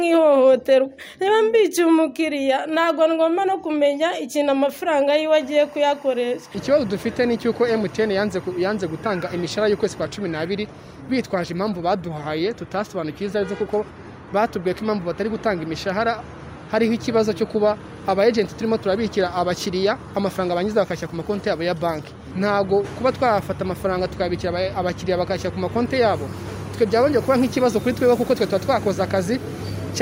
nk'ihohoterwa niba mbikiye umukiriya ntabwo ngomba no kumenya ikintu amafaranga yiwe agiye kuyakoresha ikibazo dufite ni icy'uko emutiyeni yanze gutanga imishahara y'ukwezi kwa cumi n'abiri bitwaje impamvu baduhaye tutasobanukiwe izo ari zo kuko batubwiye ko impamvu batari gutanga imishahara hariho ikibazo cyo kuba aba ejenti turimo turabikira abakiriya amafaranga bangiza bakashyira ku makonti yabo ya banki ntago kuba twafata amafaranga tukayabikira abakiriya bakashyira ku makonti yabo twe byabonye kuba nk'ikibazo kuri twebwe kuko twe tuba twakoze akazi